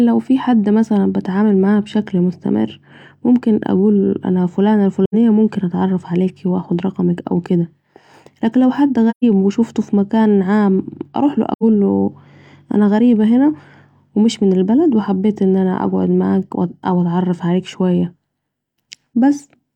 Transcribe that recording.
لو في حد مثلاً بتعامل معاه بشكل مستمر ، ممكن اقولها أنا فلانه الفلانيه ممكن اتعرف عليكِ و اخد رقمك او كده ، ولكن لو حد غريب وشوفته في مكان عام ارحله اقوله أنا غريبه هنا و مش من البلد و حبيت أن اننا اقعد معاك أو اتعرف عليك شوية بس